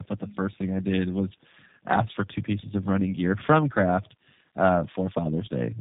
but the first thing I did was ask for two pieces of running gear from Craft uh, for Father's Day.